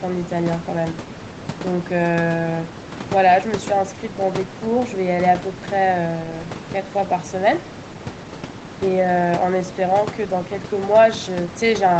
l'italien quand même. Donc euh, voilà, je me suis inscrite dans des cours. Je vais y aller à peu près euh, quatre fois par semaine. Et euh, en espérant que dans quelques mois, je, tu sais, j'ai un,